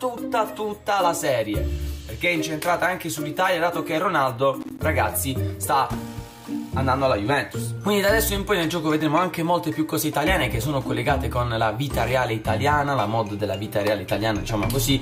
tutta, tutta la serie. Perché è incentrata anche sull'Italia, dato che Ronaldo, ragazzi, sta andando alla Juventus. Quindi da adesso in poi nel gioco vedremo anche molte più cose italiane che sono collegate con la vita reale italiana, la mod della vita reale italiana, diciamo così,